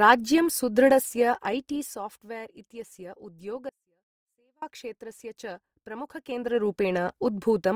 राज्यं सुदृढस्य ऐ.टी.सॉफ्टवेयर् इत्यस्य, उद्योगस्य, सेवाक्षेत्रस्य च प्रमुखकेन्द्ररूपेण उद्भूतम्